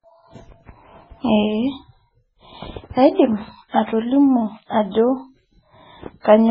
Eeh kaidim atolimu ajo